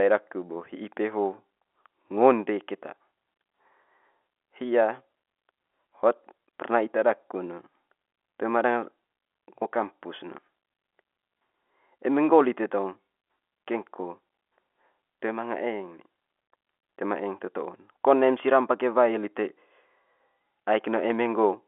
tae daku bo hi ipe ho ngonde keta. Hia hot perna ita daku'n ne toe ma danga ngo kampus ne eme nggo lite tong kengko toe manga eng ne, toe ma eng te to'on, konem siram pake wae lite aik ne eme nggo